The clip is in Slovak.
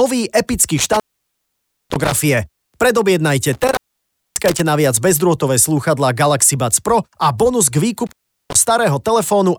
nový epický fotografie. Predobjednajte naviac bezdrôtové slúchadlá Galaxy Buds Pro a bonus k výkupu starého telefónu